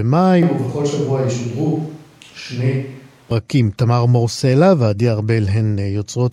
במאי, ובכל שבוע ישודרו שני פרקים. תמר מור סלע ועדי ארבל הן אה, יוצרות